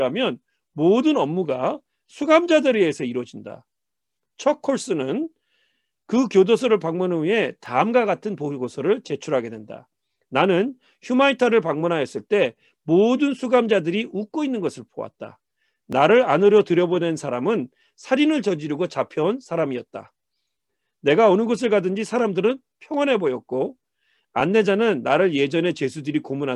제외하면 모든 업무가 수감자들에 의해서 이루어진다. 첫 콜스는 그 교도소를 방문 후에 다음과 같은 보고서를 제출하게 된다. 나는 휴마이타를 방문하였을 때 모든 수감자들이 웃고 있는 것을 보았다. 나를 안으로 들여보낸 사람은 살인을 저지르고 잡혀온 사람이었다. 내가 어느 곳을 가든지 사람들은 평안해 보였고 안내자는 나를 예전에 죄수들이 고문하던